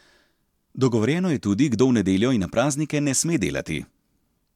Dogovorjeno je tudi, kdo v nedeljo in na praznike ne sme delati.